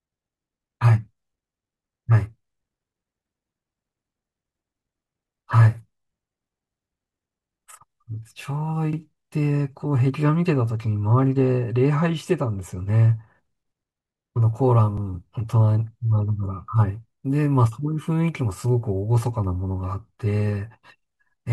はい。はい。はい。昭和行って、こう、壁画見てた時に周りで礼拝してたんですよね。あの、コーラン、隣にあるから、はい。で、まあ、そういう雰囲気もすごく厳かなものがあって、い